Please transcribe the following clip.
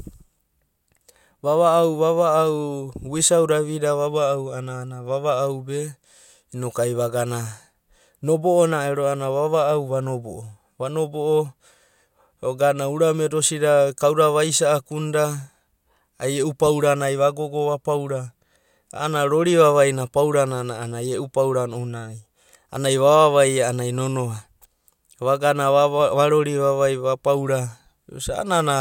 va’va’au viusau da vida va’va’au a’anana va’va’au be noku ai vagana. Nobo’o na ero a’anana va’va’au vanobo’o vagana urame da hoidi kauda vaisa’aku nida, ai e’u pauranai vagogo va paura a’anana rori vavaina pauranana a’anana ai e’u paurana ounanai anai vava vaia a’anana nonoa vagana va rori vaiva, va paura, a’anana